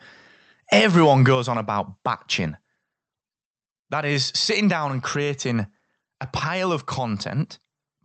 everyone goes on about batching. That is sitting down and creating a pile of content